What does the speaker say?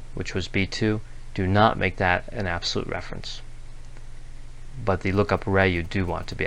which was B2, do not make that an absolute reference. But the lookup array you do want to be